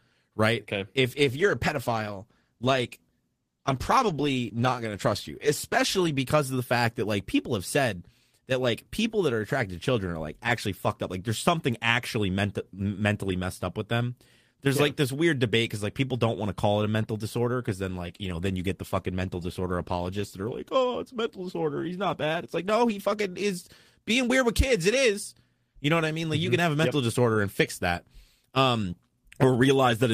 right? Okay. If if you're a pedophile, like I'm probably not going to trust you, especially because of the fact that like people have said that like people that are attracted to children are like actually fucked up. Like there's something actually ment- mentally messed up with them. There's yeah. like this weird debate because like people don't want to call it a mental disorder because then like you know then you get the fucking mental disorder apologists that are like oh it's a mental disorder he's not bad it's like no he fucking is being weird with kids it is you know what I mean like mm-hmm. you can have a mental yep. disorder and fix that um or realize that